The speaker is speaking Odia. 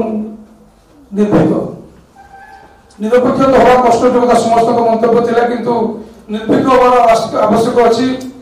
নিৰ্ভৰ ନିରପେକ୍ଷ ତ ହେବା କଷ୍ଟ ଯୋଗତା ସମସ୍ତଙ୍କ ମନ୍ତବ୍ୟ ଥିଲା କିନ୍ତୁ ନିର୍ଭୀକ ହେବାର ଆବଶ୍ୟକ ଅଛି